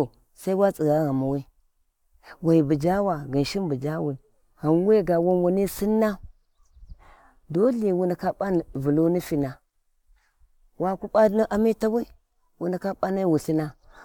Sai wa tsigha ghanwi waiba, jawa Ghinshin bu jawi ghan wega wan wani sinna dole wudin wu naka p’a Vulu nitina wa ku p’a ni amitawi wu naka p’a ni Wulkhina